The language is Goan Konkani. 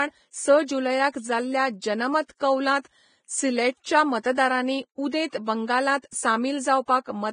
स जुलयाक जाल्ल्या जनमत कौलांत सिलेटच्या मतदारांनी उदेंत बंगालांत सामील जावपाक